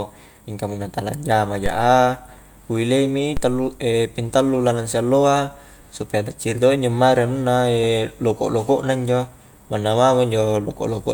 mingka punna tala anjama ja a ku ilei mi tallu ping tallu lalang si alloa supaya lacciri to injo ammari anunna loko'-loko' na injo manna mamo injo loko'-loko'